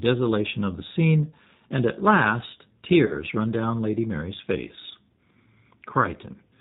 desolation of the scene and at last tears run down Lady Mary's face. Crichton.